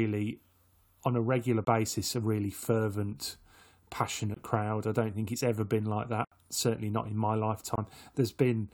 really on a regular basis a really fervent passionate crowd. I don't think it's ever been like that. Certainly not in my lifetime. There's been